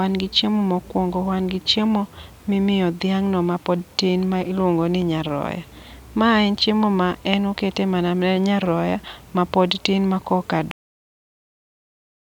wan gi chiemo mokwongo, wan gi chiemo mimiyo dhiang'no mapod tin miluongo ni nyaroya. Ma en chiemo ma en okete mana ne nyaroya mapod tin ma koka marariyo